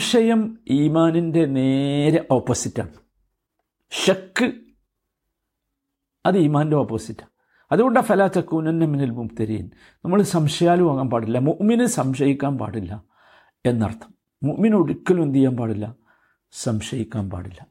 സംശയം ഈമാനിൻ്റെ നേരെ ഓപ്പോസിറ്റാണ് ഷക്ക് അത് ഈമാൻ്റെ ഓപ്പോസിറ്റാണ് അതുകൊണ്ടാണ് ഫലാത്തക്കൂനന്ന മിനൽ മുക്തരീൻ നമ്മൾ സംശയാലും ആകാൻ പാടില്ല മുമ്മിന് സംശയിക്കാൻ പാടില്ല എന്നർത്ഥം മുമ്മിന് ഒരിക്കലും എന്ത് ചെയ്യാൻ പാടില്ല സംശയിക്കാൻ പാടില്ല